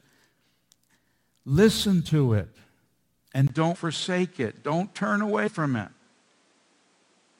listen to it and don't forsake it. Don't turn away from it.